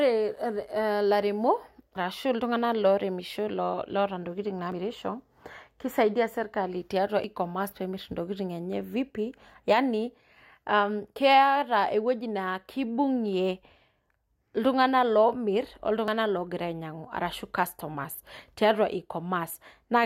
Ore ilaramatak ashu iltunganak loota ntokitin naamirisho, kisidai sirkali tiatua e-commerce pee eisho ntokitin enye VIPI.yaani keeta entoki naa kibungie iltunganak loomir oltunganak loogira ainyiangu arshu customers. tiatua e-commerce .naa